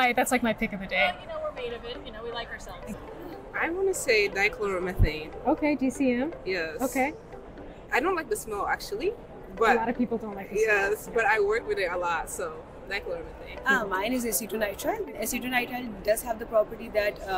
my that's like my pick of the day. Well, you know, we're made of it. You know, we like ourselves. I want to say dichloromethane. Okay, DCM. Yes. Okay. I don't like the smell actually, but a lot of people don't like. the Yes, but I work with it a lot, so dichloromethane. Ah, mine is acetonitrile. Acetonitrile does have the property that